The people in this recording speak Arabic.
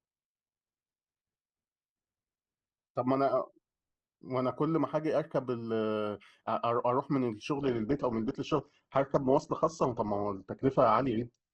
طب ما انا وانا كل ما حاجه اركب ال- أ- اروح من الشغل للبيت او من البيت للشغل هركب مواصله خاصه طب ما هو التكلفه عاليه جدا